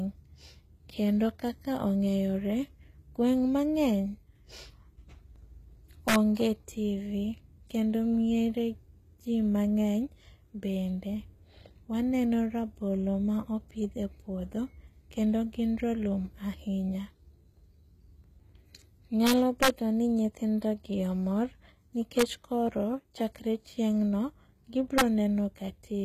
gweng',kendo kaka ong'eyore gweng mang'eny ong'e tv kendo miere ji mang'eny ,bende waneno rabolo ma opidh e puodho kendo gin ralum ahinya ,nyalo bedo ni nyithindo gi omor nikech koro chakre chieng' no gibiro neno ga tv